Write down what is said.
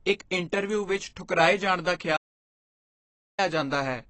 ਇੱਕ ਇੰਟਰਵਿਊ ਵਿੱਚ ਠੁਕਰਾਏ ਜਾਣ ਦਾ ਖਿਆਲ ਲਿਆ ਜਾਂਦਾ ਹੈ।